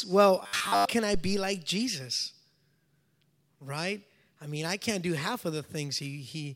well, how can I be like Jesus? Right? I mean, I can't do half of the things He, he,